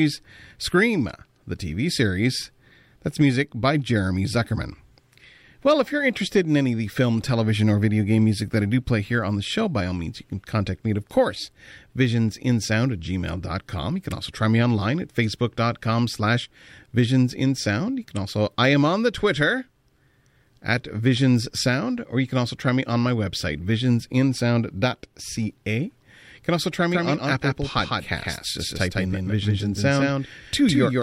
Scream, the TV series. That's music by Jeremy Zuckerman. Well, if you're interested in any of the film, television, or video game music that I do play here on the show, by all means, you can contact me, of course, visionsinsound at gmail.com. You can also try me online at facebook.com slash visionsinsound. You can also, I am on the Twitter at Visions Sound, or you can also try me on my website, visionsinsound.ca. You can also try me on Apple Podcasts. Just type in Visions in Sound to your